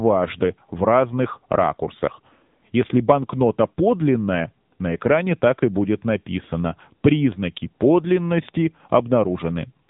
дважды в разных ракурсах. Если банкнота подлинная, на экране так и будет написано «Признаки подлинности обнаружены».